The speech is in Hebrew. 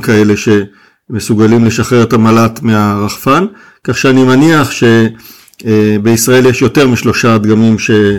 כאלה שמסוגלים לשחרר את המל"ט מהרחפן, כך שאני מניח שבישראל אה, יש יותר משלושה דגמים